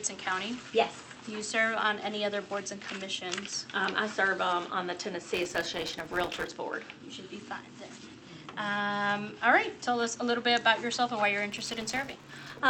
County? Yes. Do you serve on any other boards and commissions? Um, I serve um, on the Tennessee Association of Realtors Board. You should be fine then. Um, all right, tell us a little bit about yourself and why you're interested in serving.